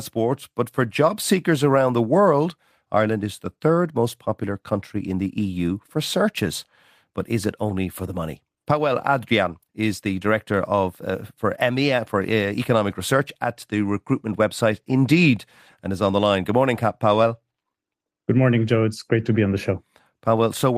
transport, but for job seekers around the world, Ireland is the third most popular country in the EU for searches. But is it only for the money? Pawel Adrjan is the director of uh, for EMEA uh, for uh, economic research at the recruitment website Indeed, and is on the line. Good morning, Cap Pawel. Good morning, Joe. It's great to be on the show. Pawel. So we're